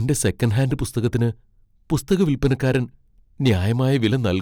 എന്റെ second hand പുസ്തകത്തിന് പുസ്തക വിൽപ്പനക്കാരൻ ന്യായമായ വില